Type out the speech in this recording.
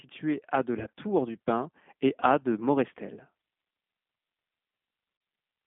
située à de La Tour-du-Pin et à de Morestel.